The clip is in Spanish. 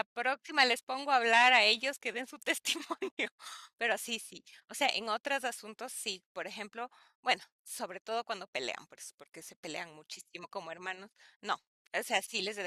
próxima les pongo a hablar a ellos que den su testimonio. Pero sí, sí. O sea, en otros asuntos sí. Por ejemplo, bueno, sobre todo cuando pelean, pues, porque se pelean muchísimo como hermanos. No. O sea, sí les he